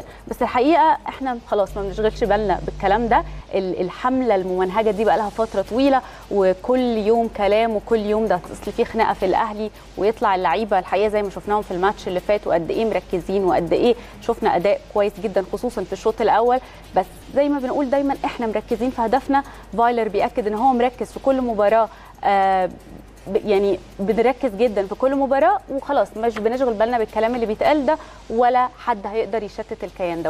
بس الحقيقه احنا خلاص ما بنشغلش بالنا بالكلام ده الحمله الممنهجه دي بقى لها فتره طويله وكل يوم كلام وكل يوم ده اصل في خناقه في الاهلي ويطلع اللعيبه الحقيقه زي ما شفناهم في الماتش اللي فات وقد ايه مركزين وقد ايه شفنا اداء كويس جدا خصوصا في الشوط الاول بس زي ما بنقول دايما احنا مركزين في هدفنا فايلر بياكد ان هو مركز في كل مباراه آه، يعني بنركز جدا في كل مباراه وخلاص مش بنشغل بالنا بالكلام اللي بيتقال ده ولا حد هيقدر يشتت الكيان ده